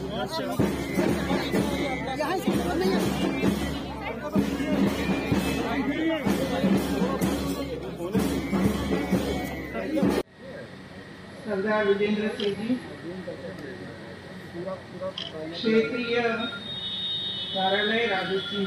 सरदार विजेंद्र सिंह जी क्षेत्रीय कार्यालय राजू सिंह